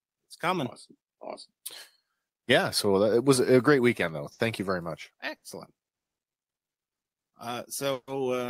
It's coming. Awesome. awesome. Yeah. So that, it was a great weekend, though. Thank you very much. Excellent. so